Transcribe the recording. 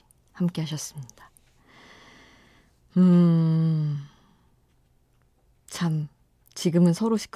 함께 하셨습니다. 음, 참, 지금은 서로